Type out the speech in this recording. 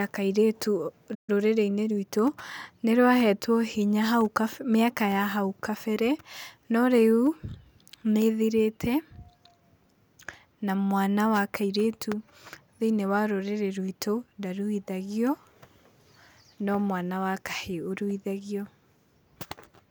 kairĩtu rũrĩrĩ-inĩ rwitũ, nĩ rwahetwo hinya hau mĩaka ya hau kabere, no rĩu, nĩ ĩthirĩte, na mwana wa kairĩtu thĩ-inĩ wa rũrĩrĩ rwitũ ndaruithagio, no mwana wa kahĩĩ ũruithagio.